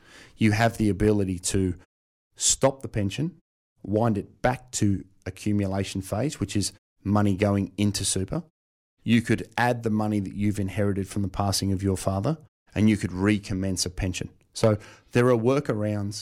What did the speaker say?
you have the ability to stop the pension, wind it back to accumulation phase, which is money going into super. You could add the money that you've inherited from the passing of your father, and you could recommence a pension. So there are workarounds